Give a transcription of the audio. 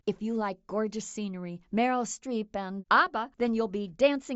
If you like gorgeous scenery, Meryl Streep, and ABBA, then you'll be dancing